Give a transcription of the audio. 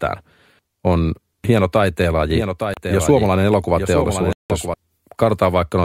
on hieno taiteenlaji. Ja suomalainen elokuvateollisuus, jos kartaa vaikka